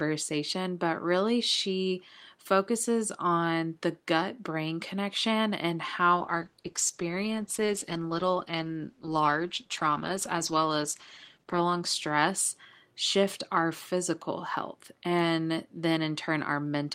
conversation, but really she focuses on the gut brain connection and how our experiences and little and large traumas, as well as prolonged stress, shift our physical health and then in turn our mental